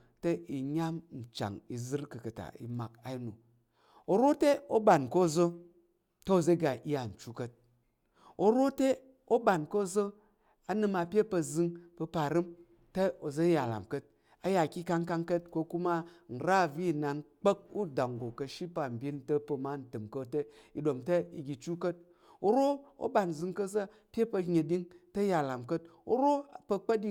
te iyam ichang ìzər ka̱ ta i mak ai nu oro te o iya o ɓan ká̱ oza̱ oro te o iya nchu ka̱t. oro te o iya o ɓan ká̱ oza̱ ka̱ pye pa̱ zəng pa̱ parəm te oza̱ yà ka̱ ikangkang ka̱t ko kuma nra va̱ inan kpa̱k udanggo ka̱ ashe apambin te ma təm ko te, i ɗom te iga chu oro ɓan nzəng ko apye nnəɗing pye pa̱ kpakɗing